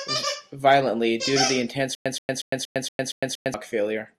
violently due to the intense airlock failure.